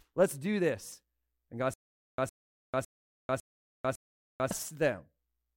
Let's do this. And God blessed them.